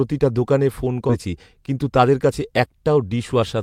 প্রতিটা দোকানে ফোন করেছি, কিন্তু তাদের কাছে একটাও ডিশওয়াশার